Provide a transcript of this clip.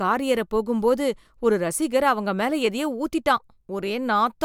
Car ஏற போகும்போது ஒரு ரசிகர் அவங்க மேல எதையோ ஊத்திட்டான், ஒரே நாத்தம்.